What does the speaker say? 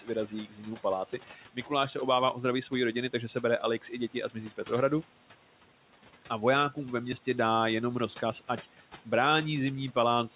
vyrazí k zimnímu paláci. Mikuláš se obává o zdraví své rodiny, takže se bere Alex i děti a zmizí z Petrohradu. A vojákům ve městě dá jenom rozkaz, ať brání zimní palác,